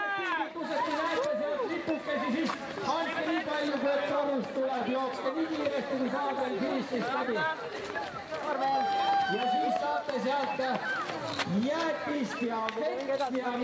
lipukesi siis, andke nii palju, kui et torust tuleb, jookske nii kiiresti kui saate finišist läbi. ja siis saate sealt jäätist ja vett ja,